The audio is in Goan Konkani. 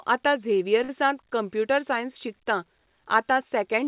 आतां झेवियर्झांत कंप्यूटर सायन्स शिकतां, आतां सँकेंड